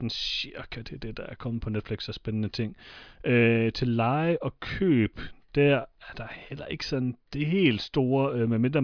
cirka, det er det, der er kommet på Netflix af spændende ting. Øh, til leje og køb, der er der heller ikke sådan det helt store, øh, medmindre